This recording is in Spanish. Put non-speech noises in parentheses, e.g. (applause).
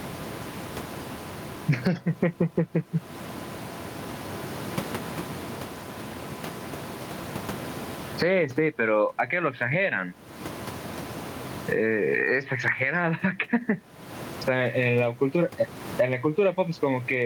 (laughs) Sí, sí, pero ¿a qué lo exageran? Eh, es exagerada. (laughs) O sea, en la cultura, eh, en la cultura pop es como que